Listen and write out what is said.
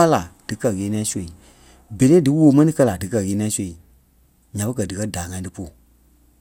la dí kɛ-ɣeniɛi su. Berei dí wòo mɛni kɛ́ la dí kɛ-ɣeniɛi su, nya ɓé gɛ̀ dikɛ daai ŋai ti pu.